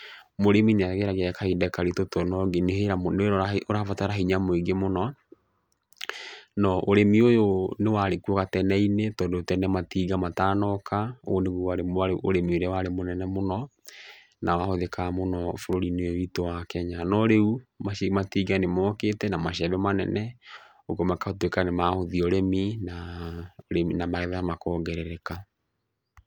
mũrĩmi nĩ ageragĩra kahinda karitũ tondũ nginya, nĩ wĩra ũrabatara hinya mũingĩ mũno. No ũrĩmi ũyũ nĩ warĩkuo gatene-inĩ tondũ tene matinga matanoka ũũ nĩguo ũrĩmi ũrĩa warĩ mũnene mũno, na wahũthĩkaga mũno bũrũri-inĩ ũyũ witũ wa Kenya. No rĩu matinga nĩ mokĩte na macembe manene, ũguo magatuĩka nĩ magũthiĩ ũrĩmi na magetha makongerereka.